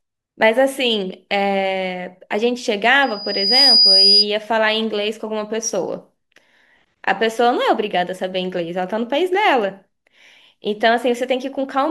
Mas, assim, é, a gente chegava, por exemplo, e ia falar em inglês com alguma pessoa. A pessoa não é obrigada a saber inglês, ela tá no país dela. Então, assim, você tem que ir com